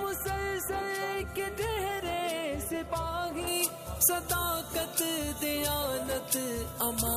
مسلسل کے ٹہرے سپاہی صداقت دیانت